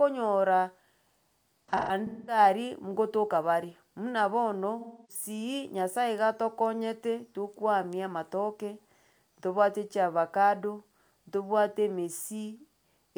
okonyora ande iga aria nkotoka bare, muna bono, gusii nyasaye iga atokonyete tokoamia amatoke, ntobwate chiavacado, ntobwate emesii,